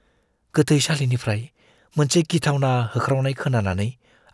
गोथैसालिनिफ्राय मोनसे गिथावना होख्रावनाय खोनानानै